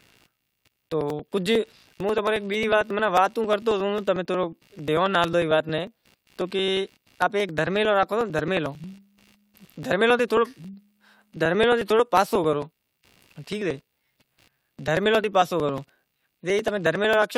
تو کجھ ہوں تو بی وات کرتو زوں تو کہ آپیں ہیک دھرمیلو راکھوں تو دھرمیلو تھیں تھوڑو پاسو کرو۔ ٹھیک سے دھرمیلے تھیں پاہو